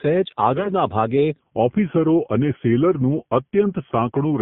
સહેજ આગળના ભાગે, ઓફિસરો અને સેઈલરનું અત્યંત સાંકડુ